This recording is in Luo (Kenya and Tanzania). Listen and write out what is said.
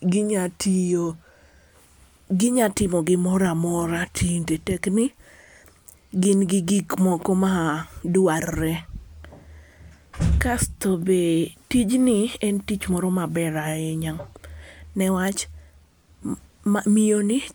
ginya tiyo gi nya timo gimoro amora tinde tekni gin gi gik moko ma dwarre. Kasto be tijni en tich moro maber ahinya ne wach miyoni